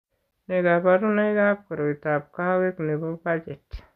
Nee kabarunoikab koroitoab kawoik nebo Paget?